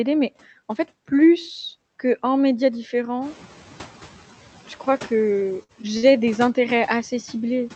BD, mais en fait plus que en médias différents, je crois que j'ai des intérêts assez ciblés,